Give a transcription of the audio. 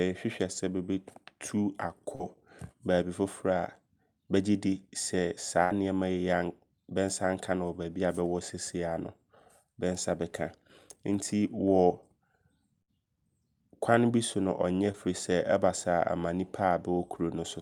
Bɛɛhwehwɛ sɛ bɛ bɛtu atu akɔ baabi foforɔ a bɛgye di sɛ saa nneɛma yi a bɛ nsa nka no baabi bɛwɔ seesei aa no bɛ nsa bɛka. Nti wɔ kwane bi so ɔnyɛ. Firi sɛ ɔba saa ɔma nnipa a bɛwɔ kuro no so